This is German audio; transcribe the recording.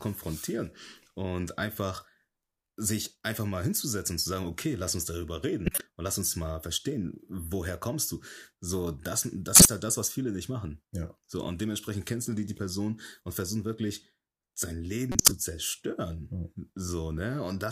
konfrontieren und einfach sich einfach mal hinzusetzen und zu sagen, okay, lass uns darüber reden und lass uns mal verstehen, woher kommst du? So, das, das ist halt das, was viele nicht machen. Ja. So, und dementsprechend kennst du die, die Person und versuchen wirklich sein Leben zu zerstören. Mhm. So, ne? Und das